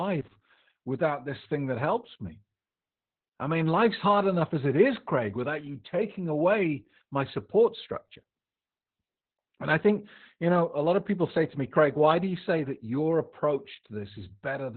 life without this thing that helps me? I mean, life's hard enough as it is, Craig, without you taking away my support structure. And I think, you know, a lot of people say to me, Craig, why do you say that your approach to this is better